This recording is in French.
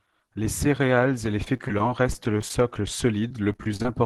Les céréales et les féculents restent le socle solide le plus